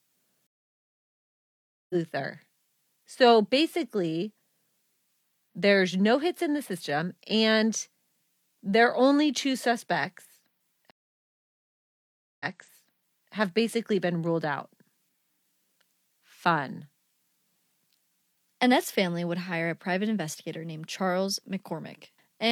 Luther. So basically, there's no hits in the system, and their only two suspects have basically been ruled out fun. Annette's family would hire a private investigator named Charles McCormick,